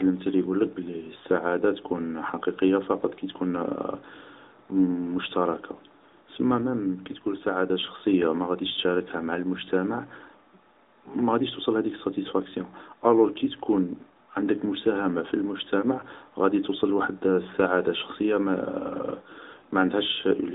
المتل يڨولك بلي السعادة تكون حقيقية فقط كي تكون مشتركة سما مام كي تكون سعادة شخصية ماغاديش تشاركها مع المجتمع ماغاديش توصل لهاديك ستيسفاكسيون ألور كي تكون عندك مساهمة في المجتمع غادي توصل لوحد السعادة شخصية معندهاش ليميت